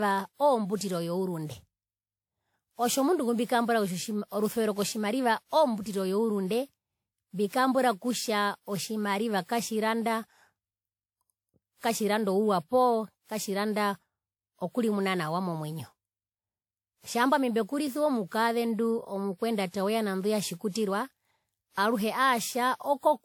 oombutiro yourunde otjomundu ngumbikambura kutja orusuvero kotjimariva oombutiro yourunde mbikambura kutja otjimariva katjiranda katjiranda ouwa poo katjiranda okurimuna nawa momwinyo tjaamba ami mbekurisiwa omukaendu omukuendata ya nandu ya tjikutirua aruhe aatja okokuwa